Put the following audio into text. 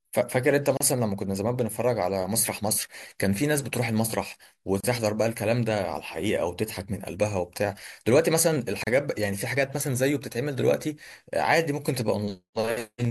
ف- فاكر انت مثلا لما كنا زمان بنتفرج على مسرح مصر كان في ناس بتروح المسرح وتحضر بقى الكلام ده على الحقيقة وتضحك من قلبها وبتاع دلوقتي مثلا الحاجات ب- يعني في حاجات مثلا زيه بتتعمل دلوقتي عادي ممكن تبقى اونلاين